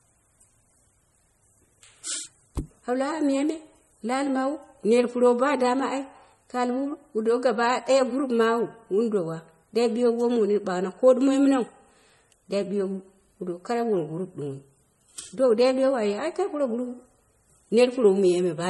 aɓali ah! Miyai me la'ali mawu ner puro ba dama ai, ka al wuru wa dowuu gaba ɗaya grom mawu wun dowa, dai biye koowu woi mu nini ɓagha na ko ɗumoi minau. dai ɓiyewu wu dowu karap wun group ɗumo, wu dowa dai ru ayya puropuro net purowu miyayme ba